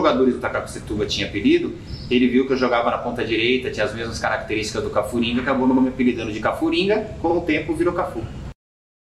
jogadores do Itaquaquecetuba tinham apelido, ele viu que eu jogava na ponta direita, tinha as mesmas características do Cafuringa, acabou me apelidando de Cafuringa, com o tempo virou Cafu.